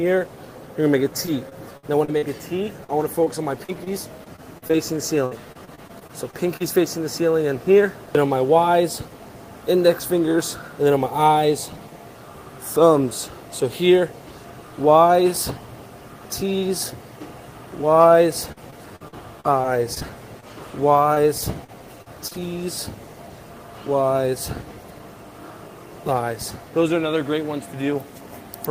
here, you're gonna make a T. Now when I make a T, I wanna focus on my pinkies facing the ceiling. So pinkies facing the ceiling and here, and on my Y's, index fingers, and then on my I's, thumbs. So here, Y's, T's, Y's, I's wise teas, wise lies. Those are another great ones to do for